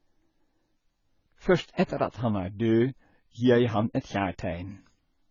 "Først etter at han er død, gir jeg han et kjærtegn."